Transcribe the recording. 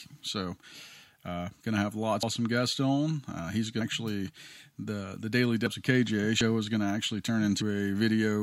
So uh, going to have lots awesome guests on. Uh, he's going actually the the Daily Dabs of KJ show is going to actually turn into a video